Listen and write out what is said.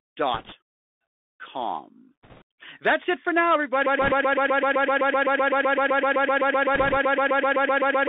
dot com. That's it for now, everybody.